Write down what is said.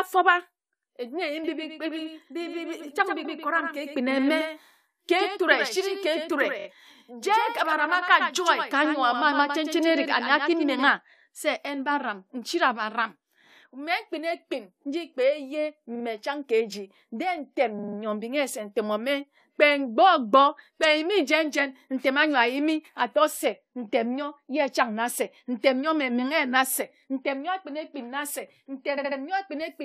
afarba ojimi oyin bibi mkpibi chnag nyi ekoram ka ekpin ame ke eture siri ke eture je baram aka joer ka nyor ama ma chen erig anne akimengha se m baram nsira baram mme mkpine ekpin nji kpe eje mme chnag ke eji de ntem nyor ndu ne se ntem ome kpe mgbor ogbor kpe nyime jen jen ntem anyor ayimi ator se ntem nyor ye chang na se ntem nyor mme menghe na se ntem nyor akpin ekpin na se ntem nyor akpin ekpin